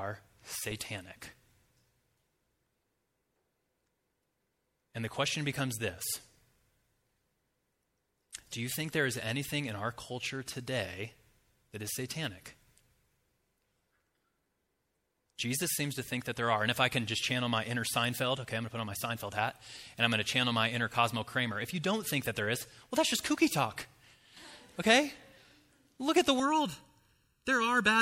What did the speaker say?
satanic. And the question becomes this do you think there is anything in our culture today that is satanic? Jesus seems to think that there are. And if I can just channel my inner Seinfeld, okay, I'm going to put on my Seinfeld hat and I'm going to channel my inner Cosmo Kramer. If you don't think that there is, well, that's just kooky talk, okay? Look at the world. There are bad